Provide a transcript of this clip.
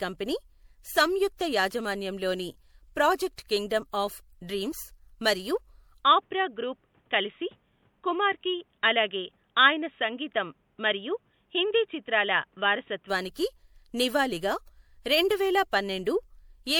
company సంయుక్త యాజమాన్యంలోని project kingdom of dreams మరియు ఆప్రా గ్రూప్ కలిసి కుమార్కి అలాగే ఆయన సంగీతం మరియు హిందీ చిత్రాల వారసత్వానికి నివాళిగా రెండువేల పన్నెండు